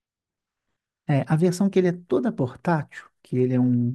É, a versão que ele é toda portátil, que ele é um,